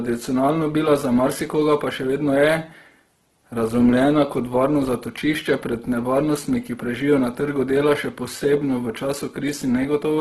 tradicionalno bila, za marsikoga pa še vedno je, razumljena kot varno zatočišče pred nevarnostmi, ki prežijo na trgu dela, še posebno v času kriz in negotovosti.